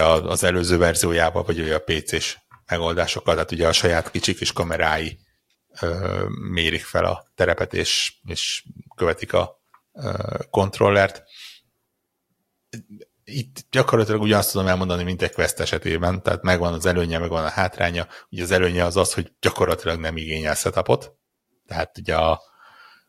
az előző verziójával, vagy ugye a PC-s megoldásokkal, tehát ugye a saját kicsi kis kamerái mérik fel a terepet, és, és követik a kontrollert itt gyakorlatilag ugye azt tudom elmondani, mint egy Quest esetében, tehát megvan az előnye, megvan a hátránya. Ugye az előnye az az, hogy gyakorlatilag nem igényel setupot, tehát ugye a